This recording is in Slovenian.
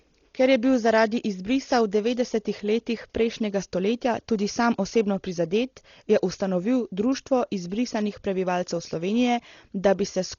Ker je bil zaradi izbrisa v devetdesetih letih prejšnjega stoletja tudi sam osebno prizadet, je ustanovil Društvo izbrisanih prebivalcev Slovenije, da bi se